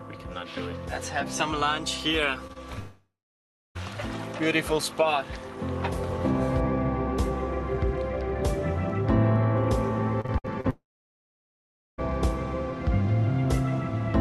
We cannot do it. Let's have some lunch here. beautiful spot.